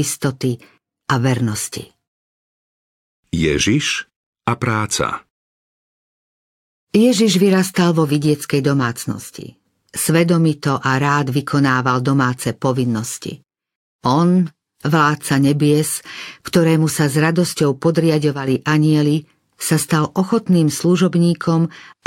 čistoty a vernosti. Ježiš a práca Ježiš vyrastal vo vidieckej domácnosti. Svedomito a rád vykonával domáce povinnosti. On, vládca nebies, ktorému sa s radosťou podriadovali anieli, sa stal ochotným služobníkom